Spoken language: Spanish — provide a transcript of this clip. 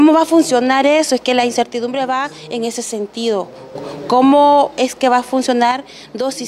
va a funcionar eso? Es que la incertidumbre va en ese sentido. ¿Cómo es que va a funcionar dos